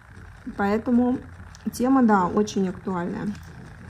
Поэтому тема, да, очень актуальная.